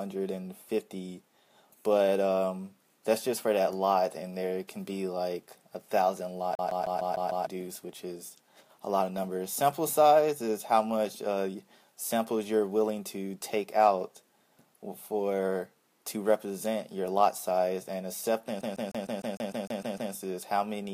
250, but um, that's just for that lot. And there can be like a thousand lots produced, which is a lot of numbers. Sample size is how much uh, samples you're willing to take out for to represent your lot size and acceptance is how many